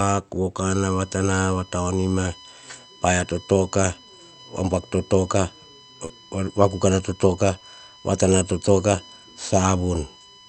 vokana, vatana, vataunima, paia totoka, vambuak totoka, kukaha totoka, vatana totoka, savun.